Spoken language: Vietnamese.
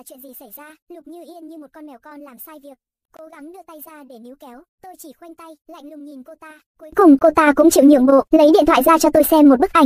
chuyện gì xảy ra, Lục Như Yên như một con mèo con làm sai việc, cố gắng đưa tay ra để níu kéo tôi chỉ khoanh tay lạnh lùng nhìn cô ta cuối cùng cô ta cũng chịu nhượng bộ lấy điện thoại ra cho tôi xem một bức ảnh